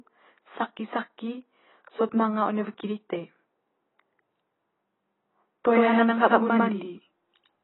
saki saki sot manga one weki dite. Toe hanang sabun mandi,